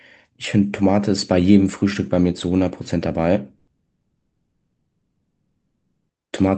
Ich finde, Tomate ist bei jedem Frühstück bei mir zu 100% dabei. Tomate